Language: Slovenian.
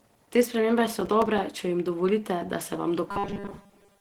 Te spremembe so dobre, če jim dovolite, da se vam dokažejo.